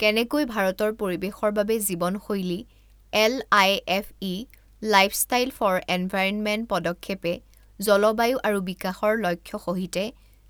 কেনেকৈ ভাৰতৰ পৰিৱেশৰ বাবে জীৱনশৈলী এলআইএফই লাইফষ্টাইল ফৰ এনভাইৰণমেণ্ট পদক্ষেপে জলবায়ু আৰু বিকাশৰ লক্ষ্য সহিতে